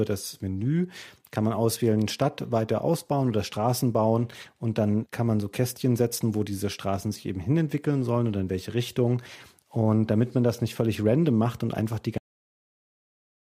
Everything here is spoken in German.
das Menü, kann man auswählen, Stadt weiter ausbauen oder Straßen bauen und dann kann man so Kästchen setzen, wo diese Straßen sich eben hin entwickeln sollen oder in welche Richtung. Und damit man das nicht völlig random macht und einfach die